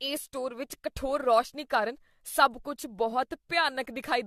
ਇਸ ਸਟੋਰ ਵਿੱਚ ਕਠੋਰ ਰੋਸ਼ਨੀ ਕਾਰਨ ਸਭ ਕੁੱਝ ਬਹੁਤ ਭਿਆਨਕ ਦਿਖਾਈ